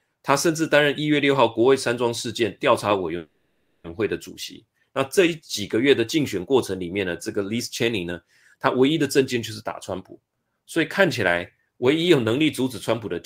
他甚至担任一月六号国会山庄事件调查委员会的主席。那这几个月的竞选过程里面呢，这个 l i s Cheney 呢，他唯一的证件就是打川普，所以看起来唯一有能力阻止川普的就